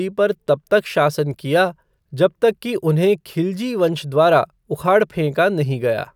पर तब तक शासन किया जब तक कि उन्हें खिलजी वंश द्वारा उखाड़ फेंका नहीं गया।